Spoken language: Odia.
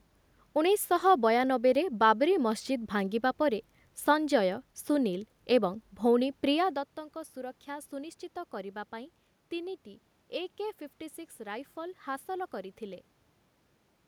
ଉଣେଇଶଶହ ବୟାନବେରେ ବାବରି ମସଜିଦ୍‌ ଭାଙ୍ଗିବା ପରେ, ସଞ୍ଜୟ, ସୁନୀଲ ଏବଂ ଭଉଣୀ ପ୍ରିୟା ଦତ୍ତଙ୍କ ସୁରକ୍ଷା ସୁନିଶ୍ଚିତ କରିବା ପାଇଁ ତିନିଟି ଏ.କେ.ଫିପ୍ଟିସିକ୍ସ୍ ରାଇଫଲ୍ ହାସଲ କରିଥିଲେ ।